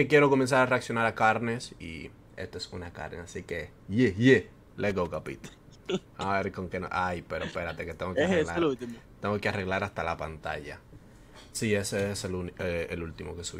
quiero comenzar a reaccionar a carnes y esto es una carne. Así que, yeah, yeah, let's go, capito. A ver con qué no. Ay, pero espérate, que tengo que arreglar. Tengo que arreglar hasta la pantalla. Sí, ese es el, eh, último que subí